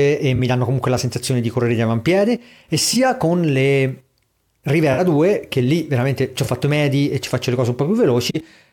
e mi danno comunque la sensazione di correre di avampiede, e sia con le Rivera 2, che lì veramente ci ho fatto i medi e ci faccio le cose un po' più veloci,